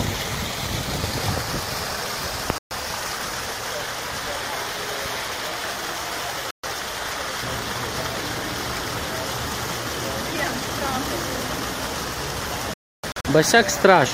Босяк страшный.